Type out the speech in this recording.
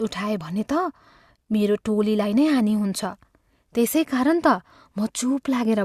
उठाएँ भने त मेरो टोलीलाई नै हानि हुन्छ। त्यसै कारण त म चुप लागेर